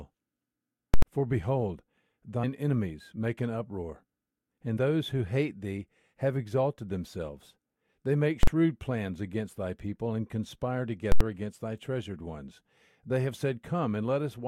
For behold, thine enemies make an uproar, and those who hate thee have exalted themselves. They make shrewd plans against thy people and conspire together against thy treasured ones. They have said, Come and let us